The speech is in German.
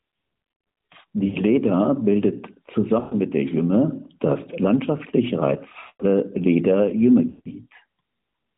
Die Leda bildet zusammen mit der Jümme das landschaftlich reizvolle Leda-Jümme-Gebiet.